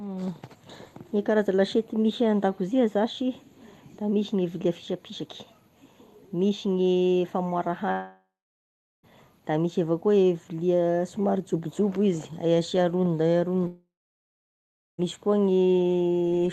Gne karaza lasiety misy an-dakozia zashy da misy gne vilia fisapisaky, misy gne famora hany, da misy avy akoa e vilia somary jobojobo izy hay asia rogny da rognin-daoky misy koa gne